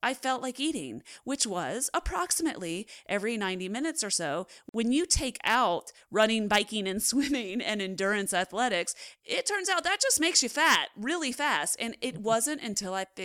I felt like eating, which was approximately every 90 minutes or so. When you take out running, biking, and swimming and endurance athletics, it turns out that just makes you fat really fast. And it mm-hmm. wasn't until I